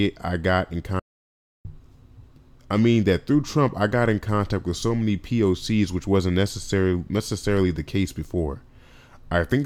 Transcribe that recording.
I got in con I mean that through Trump, I got in contact with so many POCs, which wasn't necessarily necessarily the case before. I think